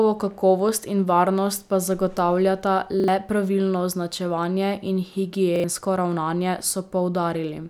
kakovost in varnost pa zagotavljata le pravilno označevanje in higiensko ravnanje, so poudarili.